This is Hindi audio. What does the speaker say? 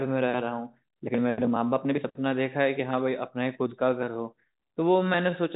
में रह रहा हूँ लेकिन मेरे माँ बाप ने भी सपना देखा है कि हाँ भाई अपना ही खुद का घर हो तो वो मैंने सोचा